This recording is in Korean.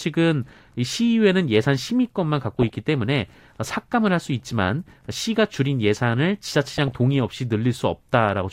측은 이 시의회는 예산 심의권만 갖고 있기 때문에 삭감을 할 수 있지만 시가 줄인 예산을 지자체장 동의 없이 늘릴 수 없다라고